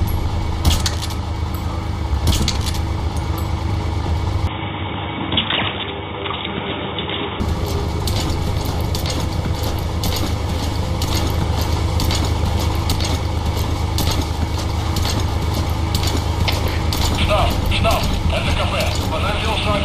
Ждал. Это КП. По нам велся